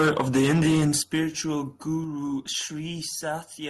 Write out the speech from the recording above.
of the Indian spiritual guru Sri Sathya